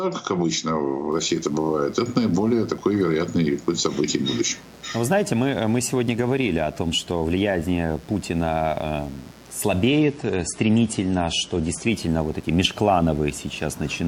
как обычно в России это бывает, это наиболее такой вероятный путь событий в будущем. А вы знаете, мы, мы сегодня говорили о том, что влияние Путина слабеет э, стремительно, что действительно вот эти межклановые сейчас